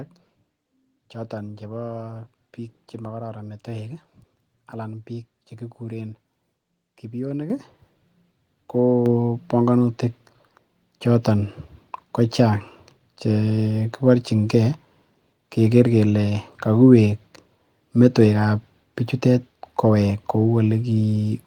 choton chebo biik che magororon metoek anan biik che kikuren kibionik, ko bongonutik choton ko chang che kiburchinge keger kele kakiwek metoekab biichutet kowel kou